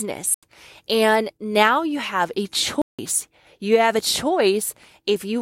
business. And now you have a choice. You have a choice if you